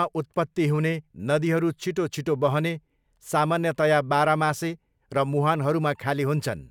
उत्पत्ति हुने, नदीहरू छिटो छिटो बहने, सामान्यतया बारमासे र मुहानहरूमा खाली हुन्छन्।